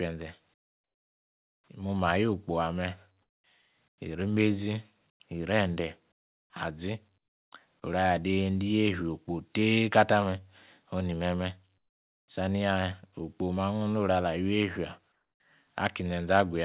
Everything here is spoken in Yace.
chuenye momaa yi okpo ameh iri meȝi. iri endei aȝi oru alade'nyiende yefia okpo tie ka tame onimeme saniyame okpo ma angung noru ala weifia aki ȝenȝe aguya